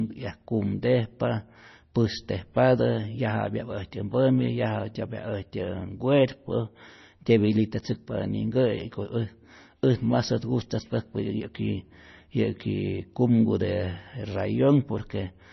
'yak kumtejpa, pästejpatä, yajapya äjtyä mpämi', yajapya äjyä nkuerpo, dyebilitatzäkpatä ninkä'i, jiko't äj äj masät ngustatzäkpa yä yä'ki, yäki kumku de rayon por que